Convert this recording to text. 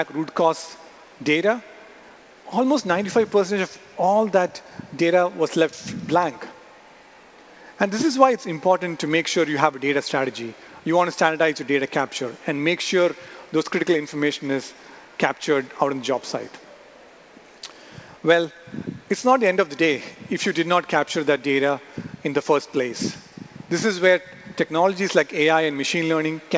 root cause data, almost 95% of all that data was left blank. And this is why it's important to make sure you have a data strategy. You want to standardize your data capture and make sure those critical information is captured out on the job site. Well, it's not the end of the day if you did not capture that data in the first place. This is where technologies like AI and machine learning